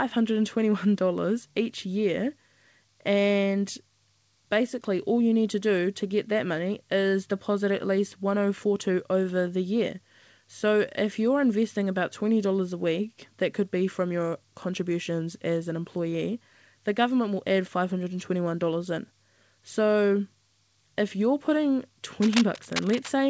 $521 each year. And basically, all you need to do to get that money is deposit at least 1042 over the year. So if you're investing about $20 a week, that could be from your contributions as an employee, the government will add $521 in. So if you're putting 20 bucks in, let's say